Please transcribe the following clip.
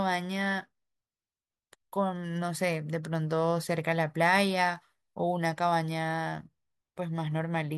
cabaña con, no sé, de pronto cerca a la playa o una cabaña pues más